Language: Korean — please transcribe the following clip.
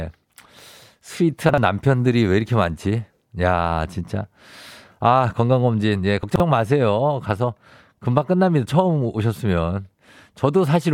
스위트한 남편들이 왜 이렇게 많지? 야, 진짜. 아, 건강검진. 예, 걱정 마세요. 가서 금방 끝납니다. 처음 오셨으면. 저도 사실